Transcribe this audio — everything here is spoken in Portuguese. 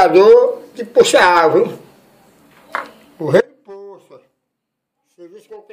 bombeador de puxar água, o rei